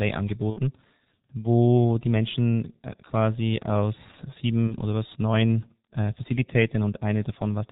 angeboten, wo die Menschen äh, quasi aus sieben oder was neun äh, Facilitäten und eine davon warst